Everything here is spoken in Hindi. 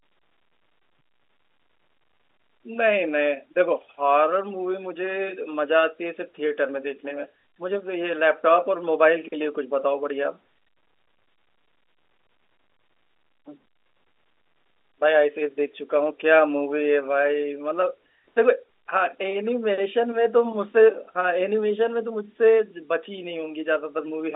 नहीं नहीं देखो हॉरर मूवी मुझे मजा आती है सिर्फ थिएटर में देखने में मुझे ये लैपटॉप और मोबाइल के लिए कुछ बताओ बढ़िया भाई आइसक्रीम देख चुका हूँ क्या मूवी है भाई मतलब देखो हाँ एनिमेशन में तो मुझसे हाँ एनिमेशन में तो मुझसे ज- बची ही नहीं होंगी ज्यादातर मूवी